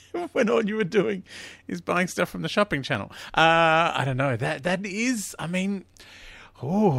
when all you were doing is buying stuff from the shopping channel. Uh, I don't know. That that is, I mean, oh,